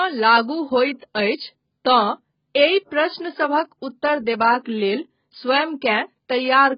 लागू होइत अछि तँ एहि प्रश्न सभक उत्तर देबाक लेल स्वयंकेँ तैयार